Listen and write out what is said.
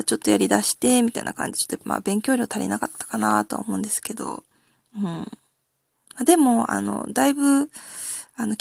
ちょっとやりだして、みたいな感じで、まあ勉強量足りなかったかなとは思うんですけど、うん。まあ、でも、あの、だいぶ、あの基